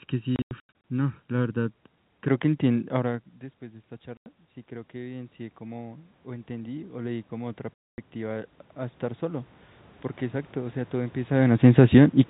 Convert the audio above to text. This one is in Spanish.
que sí, uf, no, la verdad, creo que entiendo, ahora después de esta charla, sí creo que evidencié como, o entendí, o leí como otra perspectiva a estar solo, porque exacto, o sea, todo empieza de una sensación y